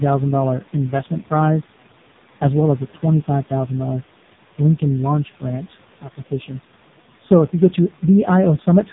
$50,000 investment prize, as well as a $25,000 Lincoln Launch Grant application. So if you go to theiosummit.com,